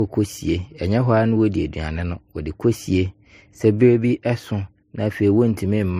ɛkɔ sie, nyɛ hɔ ara na wɔdi aduane no. Wɔde kɔ sie sɛ berɛ bi so, na afei wɔntumi